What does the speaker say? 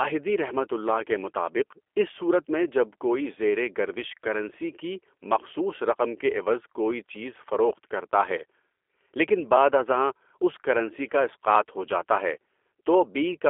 زاہدیؒ کے مطابق اس صورت میں جب کوئی زیر گردش کرنسی کی مخصوص رقم کے عوض کوئی چیز فروخت کرتا ہے لیکن بعد ازاں اس کرنسی کا اسقاط ہو جاتا ہے تو بیع کا